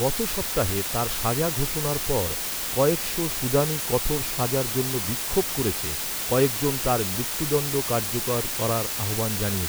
গত সপ্তাহে তার সাজা ঘোষণার পর, কয়েকশ সুদানী কঠোর সাজার জন্য বিক্ষোভ করেছে, কয়েক জন তার মৃত্যুদণ্ড কার্যকর করার আহ্বান জানিয়েছেন।